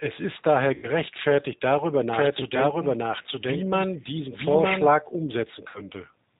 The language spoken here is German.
Es ist daher gerechtfertigt, darüber nachzudenken, wie man diesen Vorschlag umsetzen könnte.